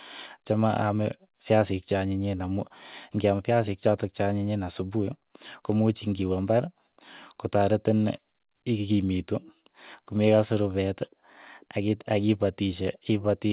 Achame aame fiasiik che anyinyen, amu ng'iaam fiasiik chotok che anyinyen asupuhi, komuuch ng'iwe imbar kotaretin ikimitu, komekase rupeet, ak ipa- ipatishe, ipati